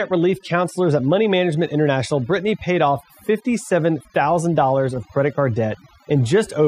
relief counselors at Money Management International, Brittney paid off $57,000 of credit card debt in just